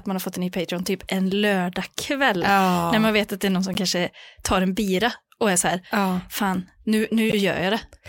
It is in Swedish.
man har fått en ny Patreon typ en lördagkväll. Oh. När man vet att det är någon som kanske tar en bira och är så här, oh. fan, nu, nu gör jag det.